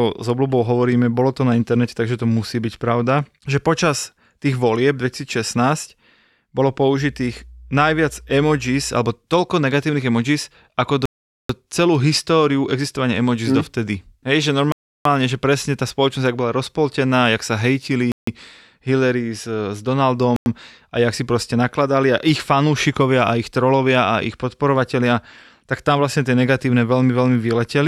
s obľubou hovoríme, bolo to na internete, takže to musí byť pravda, že počas tých volieb 2016 bolo použitých najviac emojis, alebo toľko negatívnych emojis, ako do celú históriu existovania emojis mm. dovtedy. Hej, že normálne, že presne tá spoločnosť, ak bola rozpoltená, jak sa hejtili Hillary s, s Donaldom a jak si proste nakladali a ich fanúšikovia a ich trolovia a ich podporovatelia, tak tam vlastne tie negatívne veľmi, veľmi vyleteli.